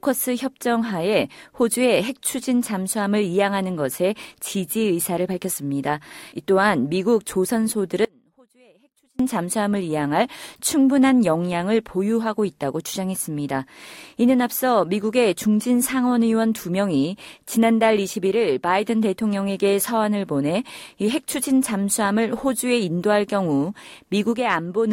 오커스 협정 하에 호주의 핵 추진 잠수함을 이양하는 것에 지지 의사를 밝혔습니다. 또한 미국 조선소들은 잠수함을 이양할 충분한 역량을 보유하고 있다고 주장했습니다. 이는 앞서 미국의 중진 상원의원 2명이 지난달 21일 바이든 대통령에게 서한을 보내 이핵 추진 잠수함을 호주에 인도할 경우 미국의 안보